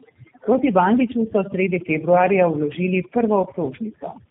Proti Bandiću so sredi februarja vložili prvo obtožnico.